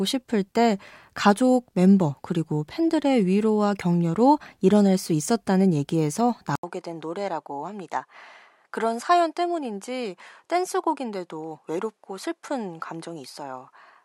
싶을 때 가족 멤버 그리고 팬들의 위로와 격려로 일어날 수 있었다는 얘기에서 나오게 된 노래라고 합니다. 그런 사연 때문인지 댄스곡인데도 외롭고 슬픈 감정이 있어요.